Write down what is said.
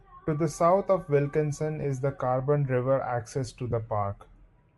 To the south of Wilkeson is the Carbon River access to the Park.